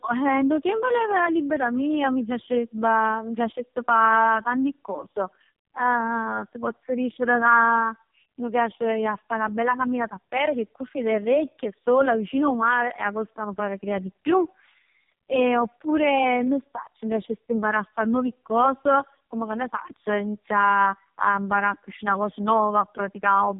eh dint 'o tiemp libero mio mi piacess fa tanti cos. T' pozz dicere ca m' piace e ji 'a fa 'na bella camminata apper, cu 'e cuffie dint 'e recchie, sola, vicino 'o mar. È 'a cos ca m'arrecrea di più e oppure nun 'o sacc m' piacess imparà 'a fa nuove cos, com che ne sacc, inizià 'a imparà a cucinà cose nov, a praticà hobby